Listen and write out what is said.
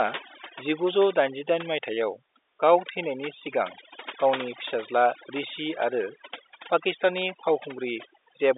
1988 मायथाइयाव गाव थैनायनि सिगां गावनि फिसाज्ला ऋषि आरो पाकिस्तानी फावखुंग्रि जेबा